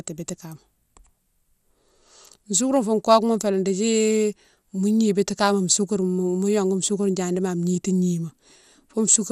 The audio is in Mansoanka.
biti kama, soucurma fou kokouma fé dédji mo gni biti kama soucurma mo yongou soucure djadi ma gnity gnima fo soucurma